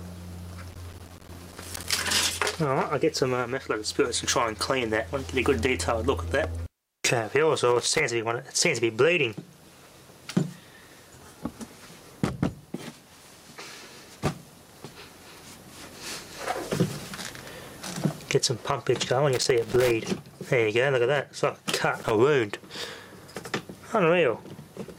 Alright, I'll get some uh, methylated spirits and try and clean that one, get a good detailed look at that. Okay, here also it seems to be it seems to be bleeding. Get some pumpage going, you see it bleed. There you go, look at that. It's like a cut, a wound. Unreal.